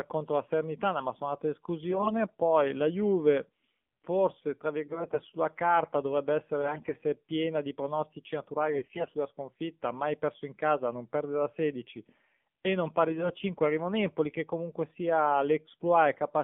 contro la Sernitana ma sono andato esclusione poi la Juve forse tra virgolette sulla carta dovrebbe essere anche se piena di pronostici naturali sia sulla sconfitta mai perso in casa non perde da 16 e non pareggia da 5 arriva un Empoli che comunque sia l'exploit è capace